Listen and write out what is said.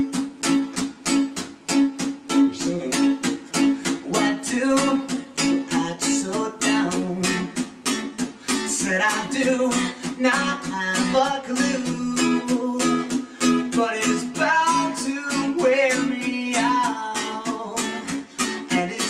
you do you act so down? Said I do, not have a clue.